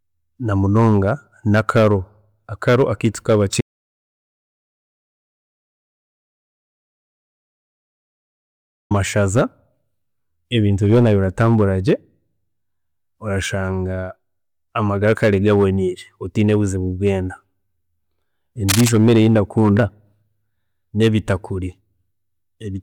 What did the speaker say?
namunonga n'akaro, akaro akeitu kabakiga, ahamashaza ebintu byoona biratambura gye, orashanga amagara kare gaboniire, otiine buzibu bwoona, ebindi byokurya ebi ndakunda nebitakuri,